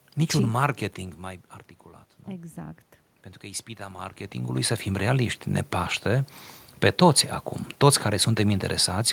Nici ci... un marketing mai articulat, nu? Exact. Pentru că ispita marketingului, să fim realiști, ne paște pe toți acum, toți care suntem interesați